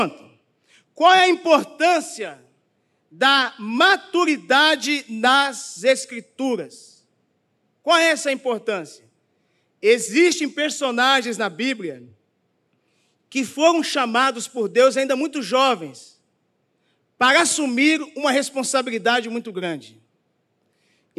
qual é a importância da maturidade nas Escrituras. Qual é essa importância? Existem personagens na Bíblia que foram chamados por Deus ainda muito jovens para assumir uma responsabilidade muito grande.